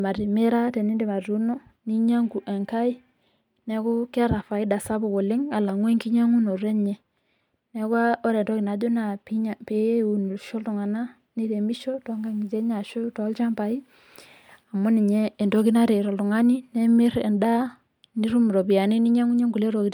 atimira ashu inya enkae naa keeta faida sapuk oleng alangu enkinyangunoto enye niaku ajo piriremisho iltunganak tolchambai lenje amu eeta faida